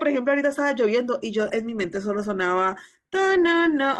por ejemplo, ahorita estaba lloviendo y yo en mi mente solo sonaba, no, no, no,